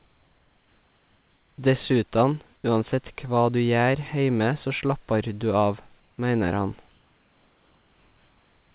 Dessutan, uansett kva du gjer heime så slappar du av , meiner han.